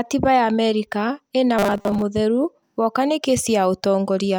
Gatiba ya America ĩna watho mũtheru woka nĩ kesi ya utongoria